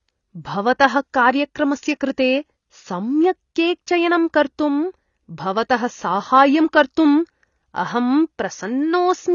भवतः कार्यक्रमस्य कृते सम्यक् केक् चयनं कर्तुं भवतः साहाय्यं कर्तुं अहं प्रसन्नोऽस्मि।